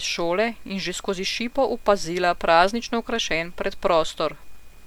iz šole in že skozi šipo opazila praznično okrašen predprostor.